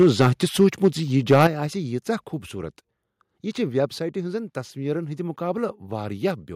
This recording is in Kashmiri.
نہٕ زانٛہہ تہ سوچمت ز یہ جاے آسہ ییٖژاہ خوبصورت۔ یہ چھےٚ ویب سایٹہِ ہٕنزن تصویٖرن ہٕنٛد مقابلہٕ واریاہ